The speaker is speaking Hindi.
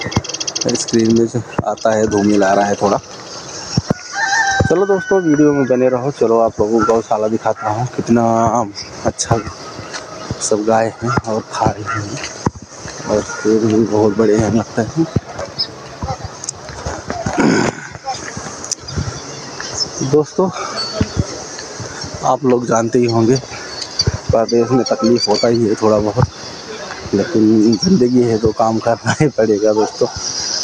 स्क्रीन में जो आता है धूमिल आ रहा है थोड़ा चलो दोस्तों वीडियो में बने रहो चलो आप लोगों को गौशाला दिखाता हूँ कितना अच्छा सब गाय हैं और खा रही हैं और फिर भी बहुत बड़े हैं लगता है दोस्तों आप लोग जानते ही होंगे परदेश में तकलीफ़ होता ही है थोड़ा बहुत लेकिन ज़िंदगी है तो काम करना ही पड़ेगा दोस्तों